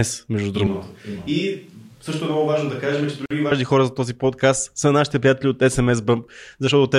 днес, между другото. И също е много важно да кажем, че други важни хора за този подкаст са нашите приятели от SMS Bump, защото те